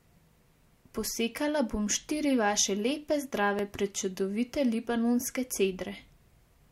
Posekala bom štiri vaše lepe, zdrave, prečudovite libanonske cedre.